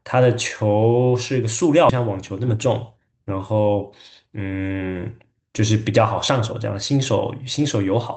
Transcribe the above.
它的球是一个塑料像网球那么重。然后嗯，就是比较好上手，这样新手新手友好。